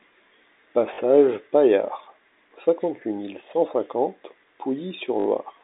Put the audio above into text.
Passage Paillard, cinquante-huit mille cent cinquante Pouilly-sur-Loire